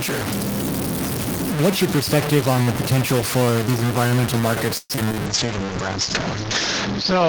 What's your perspective on the potential for these environmental markets in the state of Nebraska? So